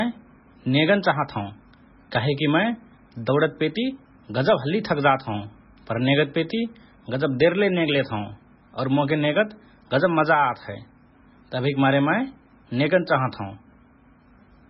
नेगन चाहत हओं । काहेकि मए दोडत पेति गजब हल्लि थक जात हओं पर नेगत पेति गजब देरले नेगलेत हओं । तभिकमारे मए नेगन चाहत हओं ।